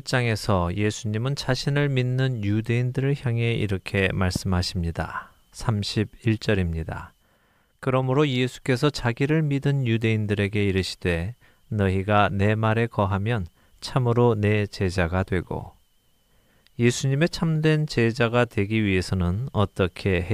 8장에서 예수님은 자신을 믿는 유대인들을 향해 이렇게 말씀하십니다. 31절입니다. 그러므로 예수께서 자기를 믿은 유대인들에게 이르시되 너희가 내 말에 거하면 참으로 내 제자가 되고 예수님의 참된 제자가 되기 위해서는 어떻게